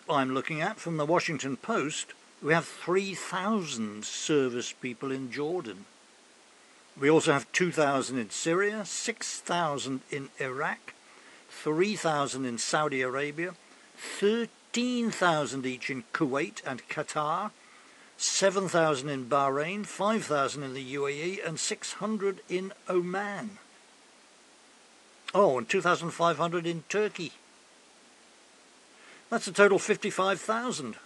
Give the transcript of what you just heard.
I'm looking at from the Washington Post, we have 3,000 service people in Jordan. We also have 2,000 in Syria, 6,000 in Iraq, 3,000 in Saudi Arabia, 13,000 each in Kuwait and Qatar, 7,000 in Bahrain, 5,000 in the UAE, and 600 in Oman. Oh, and 2,500 in Turkey. That's a total 55,000.